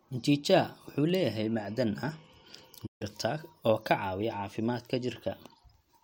Mchichaa wuxuu leeyahay macdan ah birta oo ka caawiya caafimaadka jidhka.